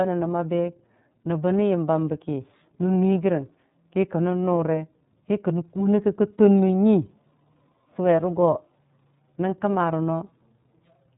nəng nəm a be nəbbə ne yəm mbambe ki nən nui gəre ki kə nən nʊre kikən, ki wʊne kə kʊlmən nyi sʊwere go nən kəmmare no